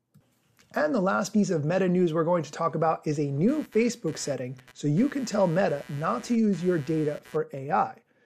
And the last piece of meta news we're going to talk about is a new Facebook setting so you can tell Meta not to use your data for AI.